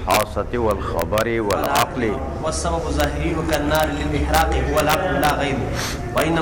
والخبر والعقل والسبب ظاهري كالنار للإحراق هو العقل لا غيره وإنما